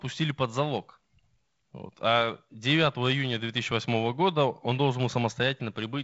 отпустили под залог – вот. А 9 июня 2008 года он должен был самостоятельно прибыть